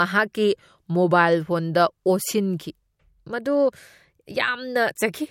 ꯃꯍꯥꯛꯀꯤ ꯃꯣꯕꯥꯏꯜ ꯐꯣꯟꯗ ꯑꯣꯁꯤꯟꯈꯤ꯫ ꯃꯗꯨ ꯌꯥꯝꯅ ꯇꯨꯈꯠꯆꯈꯤ꯫